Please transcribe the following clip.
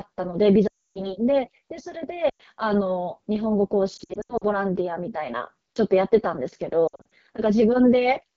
ったので、ビザで、で、それで、あの、日本語講師のボランティアみたいな、ちょっとやってたんですけど、なんか自分で、